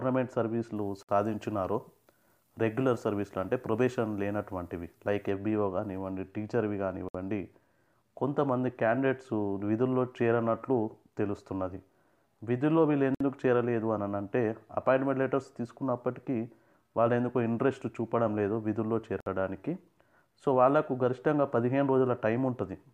government సర్వీసులు సాధించినారో regular సర్వీసులు అంటే ప్రొబేషన్ లేనటువంటివి లైక్ ఎఫ్బిఓ కానివ్వండి టీచర్వి కానివ్వండి కొంతమంది క్యాండిడేట్స్ విధుల్లో చేరనట్లు తెలుస్తున్నది విధుల్లో వీళ్ళు ఎందుకు చేరలేదు అని అంటే అపాయింట్మెంట్ లెటర్స్ తీసుకున్నప్పటికీ వాళ్ళు ఎందుకో ఇంట్రెస్ట్ చూపడం లేదు విధుల్లో చేరడానికి సో వాళ్ళకు గరిష్టంగా పదిహేను రోజుల టైం ఉంటుంది